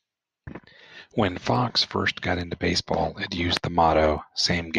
When Fox first got into baseball, it used the motto Same